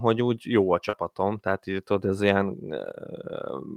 hogy úgy jó a csapatom, tehát így tudod, ez ilyen